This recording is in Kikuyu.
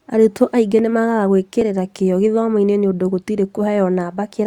Arutwo aingĩ nĩ magaga gwĩkĩra kĩyo gĩthomo-inĩ nĩũndũ gũtirĩ kũheo namba